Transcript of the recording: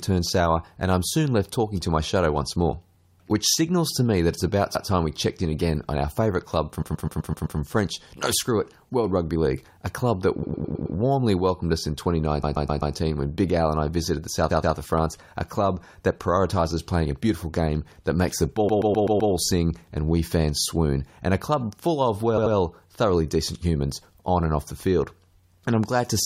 turn sour, and I'm soon left talking to my shadow once more. Which signals to me that it's about time we checked in again on our favourite club from French, no screw it, World Rugby League, a club that warmly welcomed us in 2019 when Big Al and I visited the south of France, a club that prioritises playing a beautiful game that makes the ball sing and we fans swoon, and a club full of, well, thoroughly decent humans on and off the field. And I'm glad to